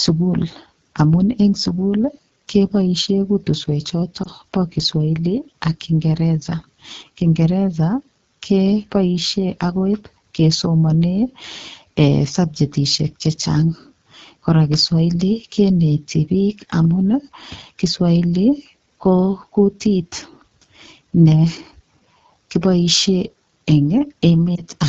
sukul amun eng sukul keboishe kutuswe choto bo kiswahili ak kingereza kingeresa keboishe akoi kesomone subjetishek chechang kora kiswahili keneti piik amun kiswahili ko kutit nekiboishe eng emet